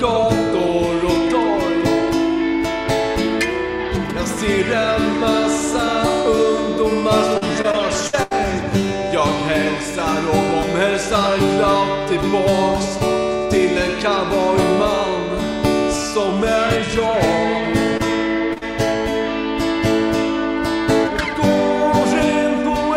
gator och torg Jag ser en massa ungdomar som rör sig Jag hälsar och omhälsar glatt tillbaks Till en cowboyman som är jag